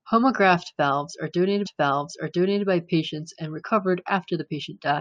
Homograft valves are donated by patients and recovered after the patient